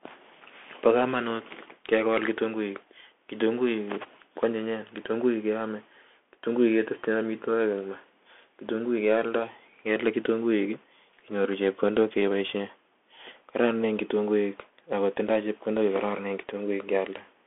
Bo kamanut ke kol kitunguik, kitunguik ko anyinyen, kitunguik ke ame, kitunguik ke testoi amitwogik alak, kitunguik ke oldoi, ye i alde kitunguik inyoru chepkondok che iboshe, kororonen kitunguik ako tindoi chepkondok yoron kitunguik kealda.